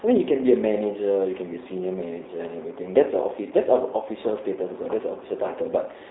I mean you can be a manager you can be a senior manager and everything that's a official that's a official status also what that's a official title but